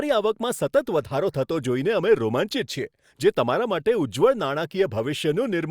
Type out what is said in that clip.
આવકમાં સતત વધારો થતો જોઈને અમે રોમાંચિત છીએ, જે તમારા માટે ઉજ્જવળ નાણાકીય ભવિષ્યનું